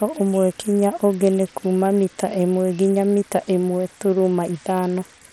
ũmwe nginya ũngi ni kuuma mita ĩmwe nginya mita ĩmwe turuma ithano.`